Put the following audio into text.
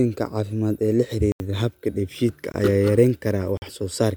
caafimaad ee la xidhiidha habka dheefshiidka ayaa yarayn kara wax soo saarka.